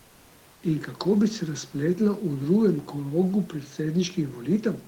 In kako bi se razpletlo v drugem krogu predsedniških volitev?